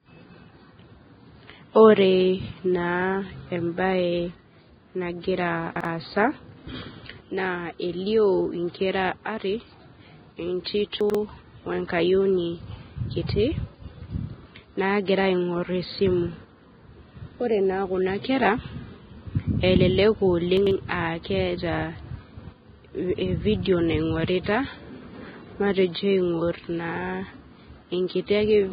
Oree naa embaye nagira aasa naa elioo inkera are, entito oenkayoni kiti naagira aing'orr esimu. Ore naa kuna kera elelek ooleng' aaketaa vidio naing'orita, matejo aing'orr naa enkiti ake